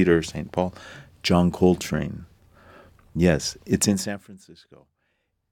Peter, St. Paul, John Coltrane. Yes, it's in San Francisco.